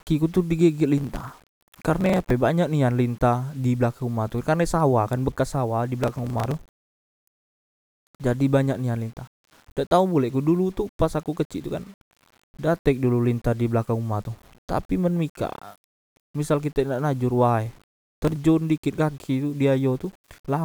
kakiku tu di geget lintah karne ape banyak nian lintah di belakang uma tu karne sawah kan bekas sawah di belakang uma tu jadi banyaj nia lintah dak tau pulek dulu tu pas aku kecik tu kan dak tek dulu lintah di belakang uma tu tapi men mikak misal kite nak najor way terjon dikit kakitu di ayo tu